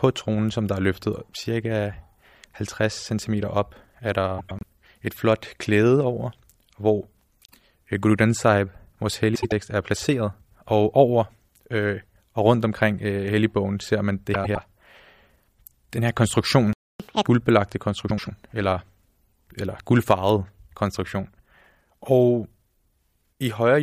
På tronen, som der er løftet cirka 50 cm op, er der et flot klæde over, hvor Guru Granth Sahib, vores helligtekst, er placeret. Og over øh, og rundt omkring øh, helligbogen ser man det her, den her konstruktion, øh, guldbelagte konstruktion, eller, eller guldfarvet konstruktion. Og i højre